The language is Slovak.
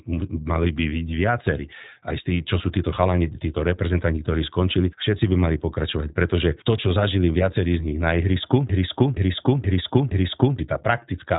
mali by by byť viacerí. Aj tí, čo sú títo chalani, títo reprezentanti, ktorí skončili, všetci by mali pokračovať, pretože to, čo zažili viacerí z nich na ihrisku, univerzita, praktická